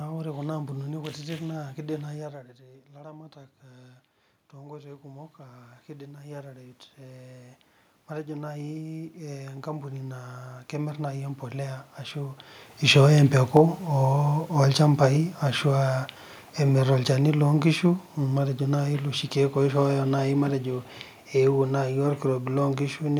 ore Kuna ambunini kutiti kidim naaji atareto elaramatak too nkoitoi kumok kidim naaji ataret matejo enkambuni namiri embolea ashu eishooyo embeku olchambai ashu emir olchani loo nkishu matejo ewuo orkirobi loo nkishu